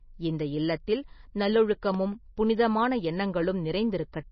இந்த இல்லத்தில் நல்லொழுக்கமும், புனிதமான எண்ணங்களும் நிறைந்திருக்கட்டும்.